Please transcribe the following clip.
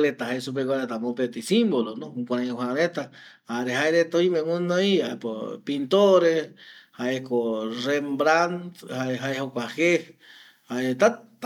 jae supegua reta jae mopeti simbolono jukurai ojä reta jare ajereta oime guɨnoi äpo pintore jaeko rembran jae jokua jee jae täta